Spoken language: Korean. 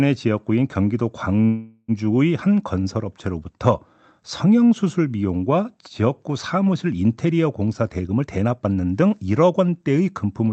지역구인 경기도 광주의 한 건설업체로부터 성형수술 비용과 지역구 사무실 인테리어 공사 대금을 대납받는 등 1억 원대의 금품을